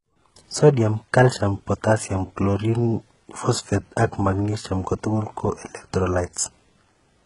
sodium, calcium, potassium, chlorine, phosphate ak magnesium kotugul ko electrolytes